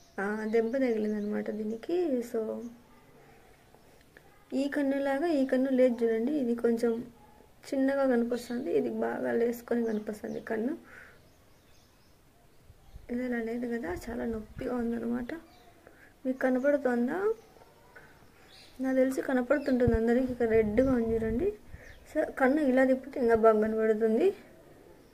దెబ్బ తగిలిందనమాట దీనికి సో ఈ కన్నులాగా ఈ కన్ను లేదు చూడండి ఇది కొంచెం చిన్నగా కనిపిస్తుంది ఇది బాగా లేసుకొని కనిపిస్తుంది కన్ను ఇది ఇలా లేదు కదా చాలా నొప్పిగా ఉందన్నమాట మీకు కనపడుతుందా నాకు తెలిసి కనపడుతుంటుంది అందరికీ ఇక్కడ రెడ్గా ఉంది రండి సో కన్ను ఇలా తిప్పితే ఇంకా బాగా కనపడుతుంది